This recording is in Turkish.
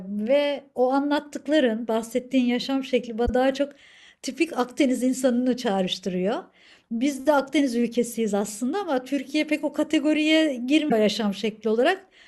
ve o anlattıkların bahsettiğin yaşam şekli bana daha çok tipik Akdeniz insanını çağrıştırıyor. Biz de Akdeniz ülkesiyiz aslında ama Türkiye pek o kategoriye girmiyor yaşam şekli olarak.